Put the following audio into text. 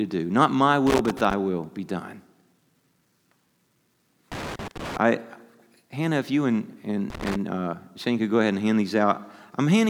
to do? Not my will, but thy will be done. I, Hannah, if you and, and, and uh, Shane could go ahead and hand these out. I'm handing